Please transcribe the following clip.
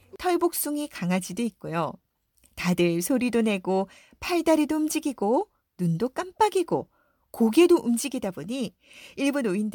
털복숭이 강아지도 있고요. 다들 소리도 내고 팔다리도 움직이고 눈도 깜빡이고 고개도 움직이다 보니 일본